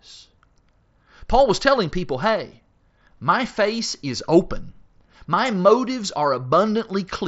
Paul was telling people, Hey, my face is open. My motives are abundantly